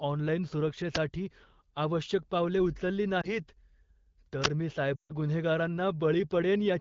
online सुरक्षेसाठी आवश्यक पावले उचलली नाहीत, तर मी सायबर गुन्हेगारांना बळी पडेन याची